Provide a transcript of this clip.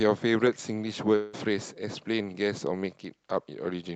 your favourite Singlish word phase explain guess of make it up origin